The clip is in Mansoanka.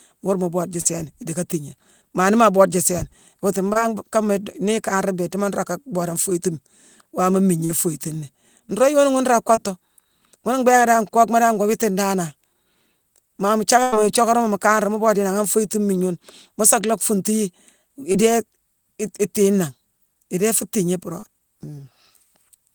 wuuru mu boodejii sééne, idiicka thiigné. Maa niima boodejii sééne, wooti mbangh kaama-idi-nii ikanra mbéé, idiimo nruu lacka bhoode an foyetime, waama mmigna iyoyitini. Nroog yooni ghune nraa kottu. Ghuna mbhééké dan nkookma dan ngoo wiitine danane. Maa mu thiacké miyi thiockorama mu kanra, mu boodejii nangha an foyitine mmiigne ghune, mu sa lhaa fuuntu yi, idéé itii nangh, idéé ifuu tiigné puropi-hum.